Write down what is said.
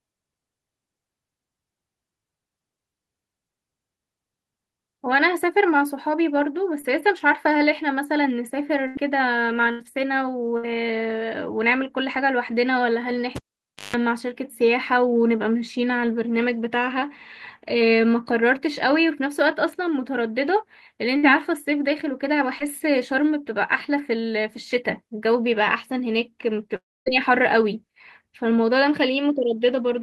وانا هسافر مع صحابي برضو بس لسه مش عارفة هل احنا مثلا نسافر كده مع نفسنا و... ونعمل كل حاجة لوحدنا ولا هل نحجز مع شركة سياحة ونبقى ماشيين على البرنامج بتاعها إيه، ما قررتش قوي وفي نفس الوقت اصلا مترددة لان انت عارفة الصيف داخل وكده بحس شرم بتبقى احلى في ال... في الشتاء الجو بيبقى احسن هناك ما بتبقاش الدنيا حر قوي فالموضوع ده مخليني مترددة برضو